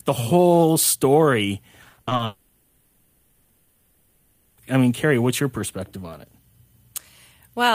the whole story um, i mean carrie what's your perspective on it well